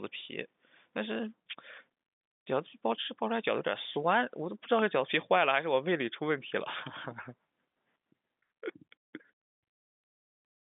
子皮，但是饺子皮包吃包出来饺子有点酸，我都不知道是饺子皮坏了还是我胃里出问题了。